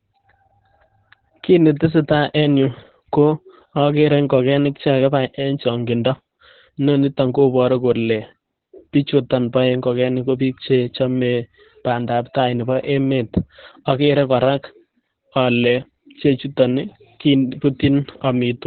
Kiit ne tesetai en yu ko ogere ngokenik che kakibai en chong'indo. Inoniton koboru kole bichuto boe ngokenik ko biik che chame bandap tai nebo emet. Agere kora ale ichechuton kebutyin amitwogik